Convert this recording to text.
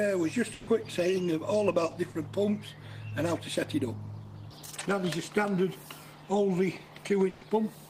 was just a quick saying of all about different pumps and how to set it up. That is a standard Oldie 2 inch pump.